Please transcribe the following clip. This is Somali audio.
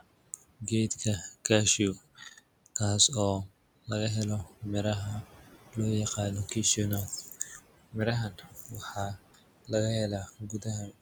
geedka cashew kaas oo laga helo miraha loo yaqaan cashewnut. Mirahan waxa laga helaa gudaha